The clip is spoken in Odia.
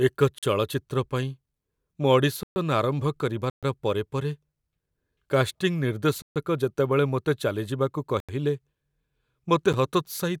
ଏକ ଚଳଚ୍ଚିତ୍ର ପାଇଁ ମୁଁ ଅଡିସନ୍ ଆରମ୍ଭ କରିବାର ପରେ ପରେ କାଷ୍ଟିଂ ନିର୍ଦ୍ଦେଶକ ଯେତେବେଳ ମୋତେ ଚାଲିଯିବାକୁ କହିଲେ, ମୋତେ ହତୋତ୍ସାହିତ